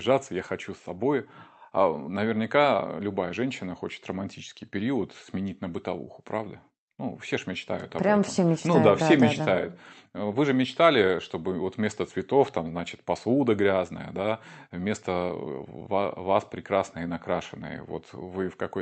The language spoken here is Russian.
съезжаться, я хочу с собой. А наверняка любая женщина хочет романтический период сменить на бытовуху, правда? Ну, все же мечтают об Прям этом. все ну мечтают. Ну да, да все да, мечтают. Да. Вы же мечтали, чтобы вот вместо цветов там, значит, посуда грязная, да, вместо э, вас прекрасные накрашенные, вот вы в какой-то